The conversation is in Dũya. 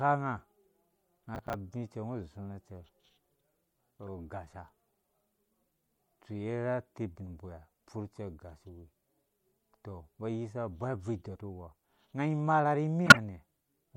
unga unga ka abi cɛ ungo uzurha cɛ ugasha utsuyer ra atibin uboi ha upfur cɛ ugasure tɔ umbɔ ayise uboi abvur idɔɔrh numɔ unga imarha nimi ha nɛ